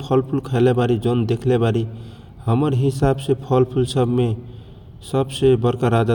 फलफूल खएले वारी जौन देखले वारी हमर हिसाबसे फलफूल सब मे सबसे वर्मा राजा